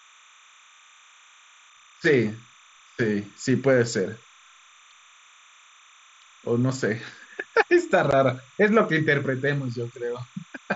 sí, sí, sí puede ser. O no sé, está rara. Es lo que interpretemos, yo creo.